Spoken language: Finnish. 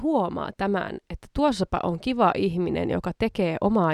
huomaa tämän, että tuossapa on kiva ihminen, joka tekee omaa